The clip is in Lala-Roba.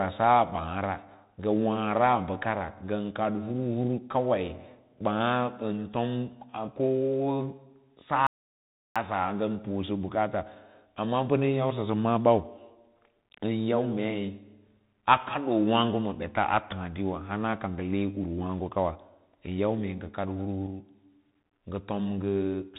rasa baa ran ga waara nakara ngan kad hurhur kawai baa ngan tom a koo asa sa ngan pusa bukars amma ba nan yausa sa maa bau an au mee a kadoo wango ma bets a taadira hura ka nga he hurwaag kawa an yau mee nga kad hur hur nga tom nga